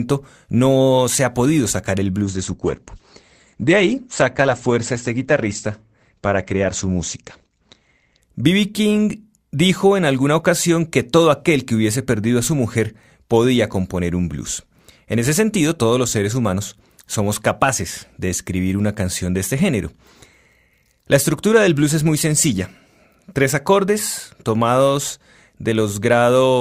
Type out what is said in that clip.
no se ha podido sacar el blues de su cuerpo. De ahí saca la fuerza este guitarrista para crear su música. B.B. King dijo en alguna ocasión que todo aquel que hubiese perdido a su mujer podía componer un blues. En ese sentido, todos los seres humanos somos capaces de escribir una canción de este género. La estructura del blues es muy sencilla. Tres acordes tomados de los grados